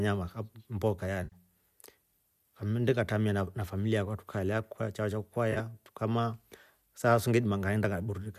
kanyama- mboka yani ngannde ngatramia na familia yakwa tukalya chao cha kwaya tuka maa saa so ngelima nganeburudika